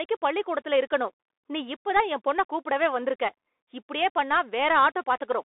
மணிக்கு பள்ளிகூடத்தல இருக்கனும், நீ இப்ப தான் என் பொண்ண கூப்பிடவே வந்துருக்க. இப்படியே பண்ணா வேற ஆட்டோ பாத்துக்குறோம்.